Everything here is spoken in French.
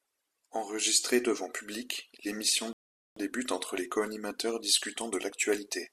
Enregistrée devant public, l'émission débute entre les co-animateurs discutant de l'actualité.